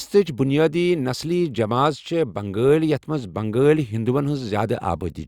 رِیاستٕچ بُنیٲدی نسلی چمٲژ چھےٚ بنٛگٲلۍ، یَتھ منٛز بنٛگٲلۍ ہِنٛدووَن ہٕنٛز زِیٛادٕ آبٲدی